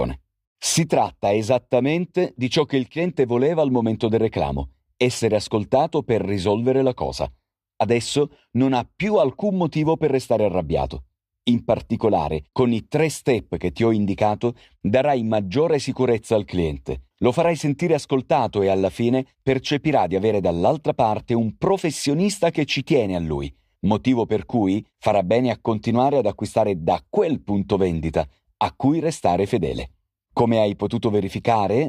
Si tratta esattamente di ciò che il cliente voleva al momento del reclamo, essere ascoltato per risolvere la cosa. Adesso non ha più alcun motivo per restare arrabbiato. In particolare, con i tre step che ti ho indicato, darai maggiore sicurezza al cliente, lo farai sentire ascoltato e alla fine percepirà di avere dall'altra parte un professionista che ci tiene a lui, motivo per cui farà bene a continuare ad acquistare da quel punto vendita, a cui restare fedele. Come hai potuto verificare